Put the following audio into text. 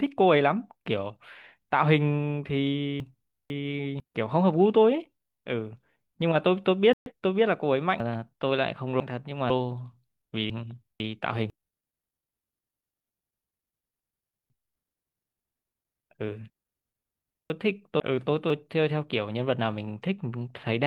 thích cô ấy lắm kiểu tạo hình thì kiểu không hợp gu tôi ấy. ừ nhưng mà tôi tôi biết tôi biết là cô ấy mạnh thật nhưng mà tôi lại không roll vì tạo hình ừ ừ tôi tôi thích tôi theo theo kiểu nhân vật nào mình thích mình thấy